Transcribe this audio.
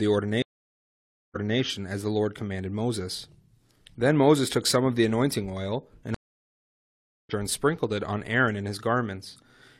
the ordination, as the Lord commanded Moses. Then Moses took some of the anointing oil and and sprinkled it on Aaron and his garments,